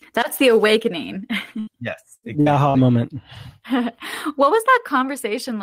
that's the awakening. yes. Exactly. The aha moment. what was that conversation